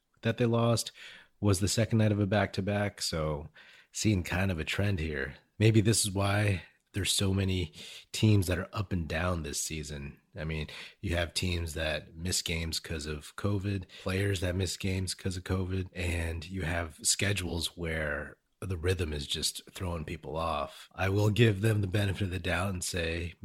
that they lost was the second night of a back to back. So, seeing kind of a trend here. Maybe this is why there's so many teams that are up and down this season. I mean, you have teams that miss games because of COVID, players that miss games because of COVID, and you have schedules where the rhythm is just throwing people off. I will give them the benefit of the doubt and say